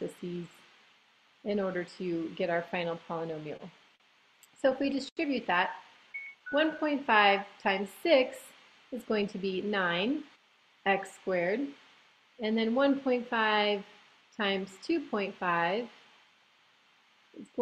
parentheses in order to get our final polynomial. So if we distribute that, 1.5 times 6 is going to be 9x squared, and then 1.5 times 2.5 is